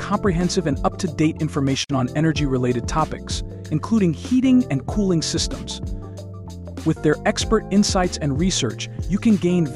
comprehensive and up-to-date information on energy-related topics, including heating and cooling systems. With their expert insights and research, you can gain